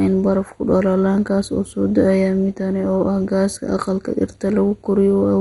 in barafku dhalaalaan, kaas oo soo daaya methane, oo ah gaaska aqalka dhirta lagu koriyo oo